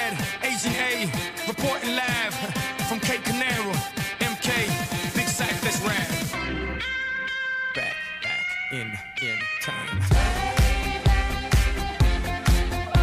Agent A, reporting live from MK, Big Back, back, in, in time.